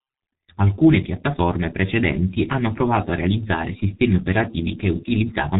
Alcune piattaforme precedenti hanno provato a realizzare sistemi operativi che utilizzavano